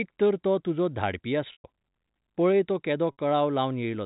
एक तर तो तुजो धाडपी आसलो. पळय तो केदो कळाव लावन येयलो